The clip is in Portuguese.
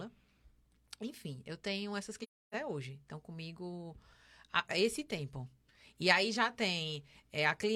Enfim, eu tenho essas clientes até hoje. Estão comigo há esse tempo. E aí já tem é, a